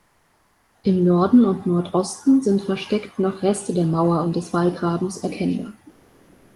Im Norden und Nordosten sind versteckt noch Reste der Mauer und des Wallgrabens erkennbar.